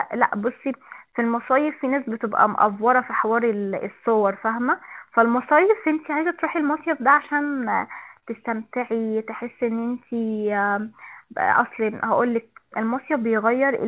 لا بصي في المصايف في ناس بتبقى مقفورة في حوار ال- الصور فاهمة فالمصايف انت عايزة تروحي المصيف ده عشان تستمتعي تحسي ان انت آم، اصل هقولك المصيف بيغير